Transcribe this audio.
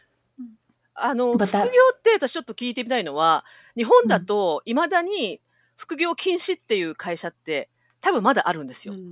あの副業って私ちょっと聞いてみたいのは日本だといまだに副業禁止っていう会社って多分まだあるんですよ。